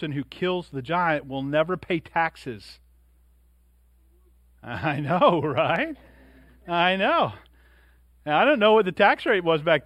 who kills the giant will never pay taxes. I know, right? I know. Now, I don't know what the tax rate was back